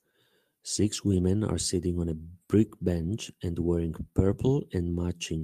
Six women are sitting on a brick bench and wearing purple and matching